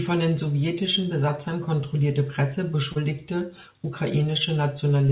von den sowjetischen Besatzern kontrollierte Presse beschuldigte ukrainische Nationalisten